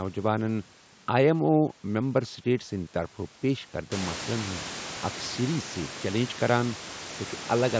نوجوانَن I M O member state سٕنٛدِ طرفہٕ پیش کردٕ مسلَن ہِنٛزِ اَکہِ سیریز سۭتۍ چیلنج کران، تہٕ چھُ الگ